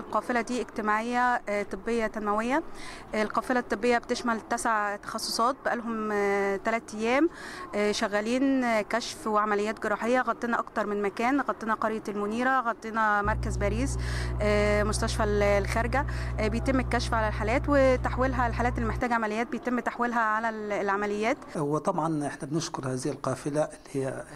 القافلة دي اجتماعية طبية تنموية القافلة الطبية بتشمل تسع تخصصات بقالهم ثلاث أيام شغالين كشف وعمليات جراحيه غطينا اكتر من مكان غطينا قريه المنيره غطينا مركز باريس آه، مستشفى الخارجه آه، بيتم الكشف على الحالات وتحويلها الحالات اللي محتاجه عمليات بيتم تحويلها على العمليات وطبعا احنا بنشكر هذه القافله اللي هي